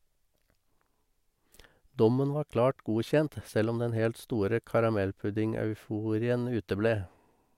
Dommen var klart godkjent , selv om den helt store karamellpudding-euforien uteble.